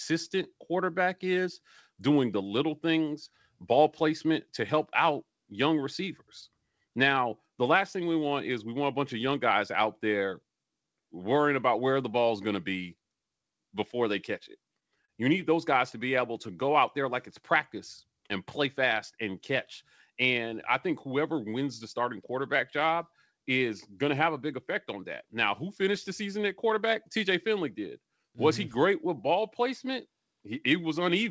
consistent quarterback is, doing the little things, ball placement to help out young receivers. Now, the last thing we want is we want a bunch of young guys out there worrying about where the ball's going to be before they catch it. You need those guys to be able to go out there like it's practice and play fast and catch. And I think whoever wins the starting quarterback job is going to have a big effect on that. Now, who finished the season at quarterback? TJ Finley did. Was mm-hmm. he great with ball placement? He, it was uneven